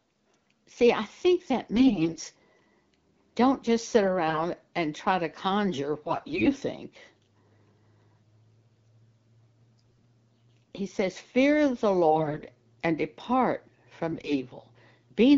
See, I think that means don't just sit around and try to conjure what you think. He says, Fear the Lord and depart from evil. Be